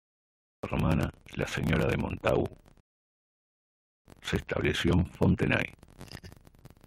hermana, la señora de Montagu, se estableció en Fontenay.